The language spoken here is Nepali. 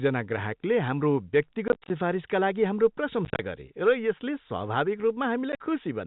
एकजना ग्राहकले हाम्रो व्यक्तिगत सिफारिसका लागि हाम्रो प्रशंसा गरे र यसले स्वाभाविक रूपमा हामीलाई खुसी